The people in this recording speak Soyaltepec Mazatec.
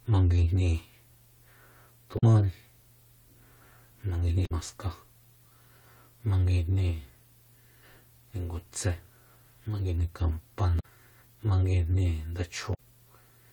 manguijni tujmáni manguijni tenascáa manguijni ningutse manguijni kampana manguijni ndachjóo